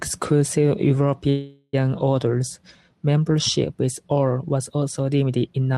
exclusive European orders, membership is or was also limited in